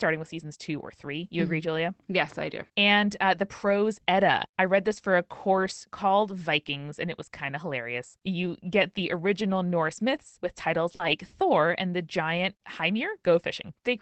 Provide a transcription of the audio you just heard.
starting with seasons two or three. You agree, mm-hmm. Julia? Yes, I do. And uh, the Prose Edda. I read this for a course called Vikings, and it was kind of hilarious. You get the original Norse myths with titles like Thor and the giant Hymir. Go fishing. Stay